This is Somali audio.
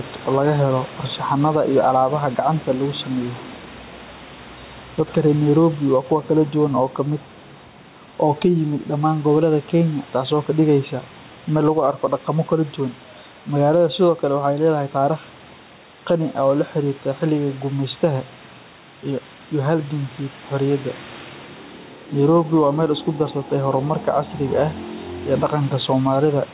oo laga helo farshaxanada iyo alaabaha gacanta lagu sameeyo. Dadka reer Nairobi waa kuwo kala duwan oo ka yimid dhammaan gobollada Kenya, taasoo ka dhigaysa meel lagu arko dhaqammo kala duwan. Magaalada sidoo kale waxay leedahay taariikh qani ah oo la xiriirta xilligii gumeystaha iyo halgankii xorriyadda. Nairobi waa meel isku darsatay horumarka casriga ah iyo dhaqanka Soomaalida